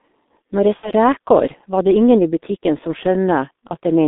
Når jeg rækår var det ingen i butikken som skjønte at jeg